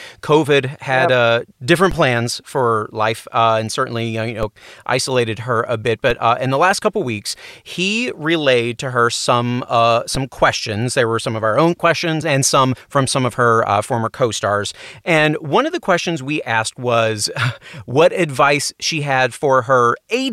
COVID had yep. uh, different plans for life, uh, and certainly you know isolated her a bit. But uh, in the last couple weeks, he relayed to her some uh, some questions. There were some of our own questions and some from some of her uh, former co-stars. And one of the questions we asked was what advice she had for her 80